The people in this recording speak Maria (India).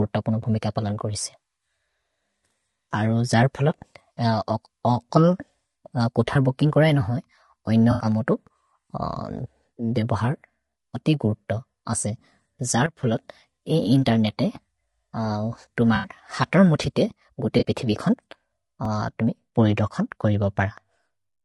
गुर्त पुनो भुमिक पलन् गोरिसे। अरो जर् फोलत् ओकल् कुथर् बोकिन्ग् कोरये नहोए। ओइनो कमोतो देबहर् अति गुर्त असे। जर् फोलत् ए इन्तेर्नेते तुमर् हतर् मुथिते गुर्ते पिथि बिखन् तुमि बोहि दखन् कोरिगो पर।